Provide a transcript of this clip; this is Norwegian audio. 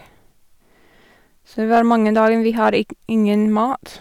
Så det var mange dagen vi har ik ingen mat.